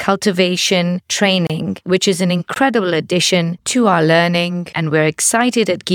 cultivation, training, which is an incredible addition to our learning. And we're excited at